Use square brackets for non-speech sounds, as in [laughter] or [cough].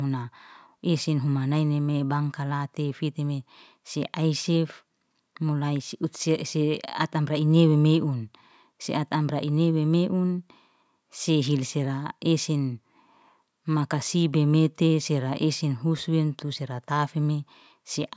huna esen huma nainimi bankalate fitimi si ai sef, mulai [unintelligible] si ata amra ime meun, si atam amra imne meun, si hili si ala isin, maka si bemete sera esen huswen tu sera tafimi, si